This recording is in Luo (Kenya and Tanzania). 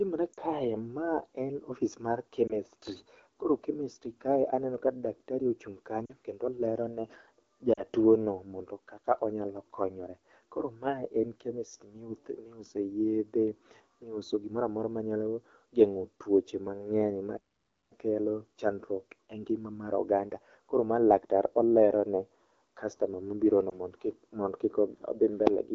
timore kae ma en office mar Chemistry. Koro chemistry kae, aneno ka daktari ochung' kae kendo olero ne jatuono kaka onyalo konyore. Koro mae en chemistry miuse yedhe ,miuse gimoro amora manyalo geng'o tuoche mang'eny makelo chandruok e ngima mar oganda. Koro ma laktar olerone customer mobirono mondo kik odhi mbele gi